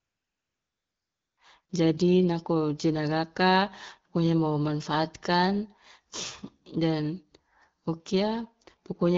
Jadi nako je nagaka pokonya wo manfaatkan dan o kia pokonya